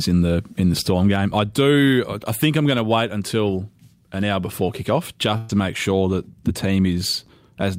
in the in the Storm game. I do. I think I'm going to wait until an hour before kickoff just to make sure that the team is as